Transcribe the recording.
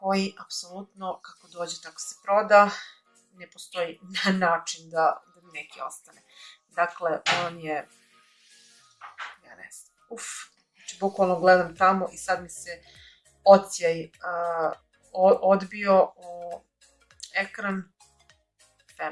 koji apsolutno kako dođe tako se proda. Ne postoji na način da, da neki ostane. Dakle, on je ja ne znam, uf, znači bukvalno gledam tamo i sad mi se ocijaj uh, odbio o ekran